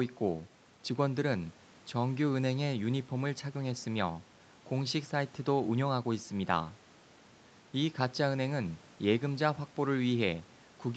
있고 직원들은 정규 은행의 유니폼을 착용했으며 공식 사이트도 운영하고 있습니다. 이 가짜 은행은 예금자 확보를 위해